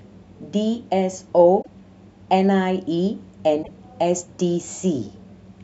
D S O N I E and S D C